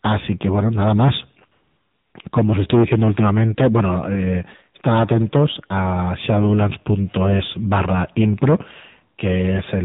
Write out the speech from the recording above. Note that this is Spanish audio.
Así que bueno, nada más. Como os estoy diciendo últimamente, bueno, eh, está atentos a shadowlands.es barra impro, que es el